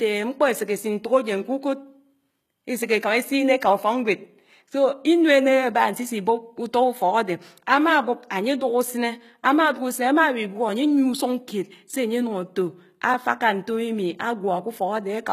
ntè mkpó éséké ésin ntòkájén k'ukòd, éséké kámá ésiné éká ufóñgwéd, so ínuén ábá ánsisi bub utó ufók ádé, ámá bub ányéduk ásiné, ámáduk ísiné, ámáwigwó áyéyié usuñ kéd sé ányé ánuñ átò áfáká ntomìmì, ágwó k'ùfók ádé